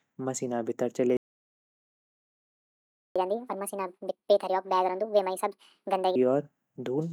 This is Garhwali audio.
मशीना भीतर चले जान्दी और मशीना पेथर योक बैग रोंदू वेमा यू सब गंदगी और धूल